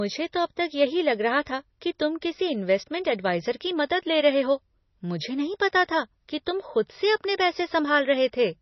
मुझे तो अब तक यही लग रहा था कि तुम किसी इनवेस्टमेंट एडवाइज़र की मदद ले रहे हो, मुझे नहीं पता था कि तुम खुद से अपने पैसे संभाल रहे थे।